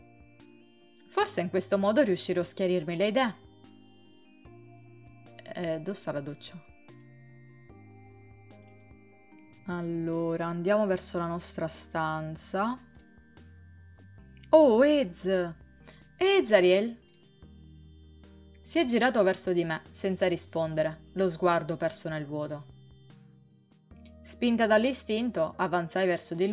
Forse in questo modo riuscirò a schiarirmi le idee addosso eh, alla doccia? Allora, andiamo verso la nostra stanza. Oh, Ez! Ez, Ariel! Si è girato verso di me, senza rispondere, lo sguardo perso nel vuoto. Spinta dall'istinto, avanzai verso di